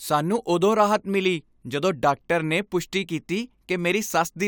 ਸਾਨੂੰ ਉਦੋਂ ਰਾਹਤ ਮਿਲੀ ਜਦੋਂ ਡਾਕਟਰ ਨੇ ਪੁਸ਼ਟੀ ਕੀਤੀ ਕਿ ਮੇਰੀ ਸੱਸ ਦੀ